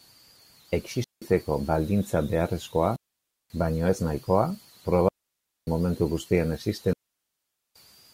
Existitzeko baldintza beharrezkoa, baino ez nahikoa, probabilitate-momentu guztien existentzia